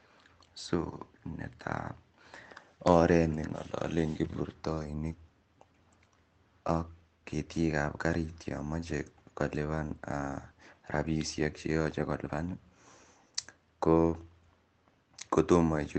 So netai oret ne ngalalen kiprutainik ak ketiik ab kariit yaan machei kolupaan rapisheek che yachei kolupaan kotomaah ichuut